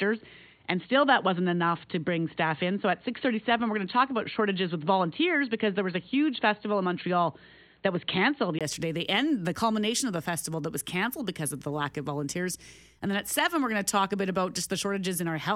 and still that wasn't enough to bring staff in. So at 6:37 we're going to talk about shortages with volunteers because there was a huge festival in Montreal that was canceled yesterday. The end, the culmination of the festival that was canceled because of the lack of volunteers. And then at seven, we're going to talk a bit about just the shortages in our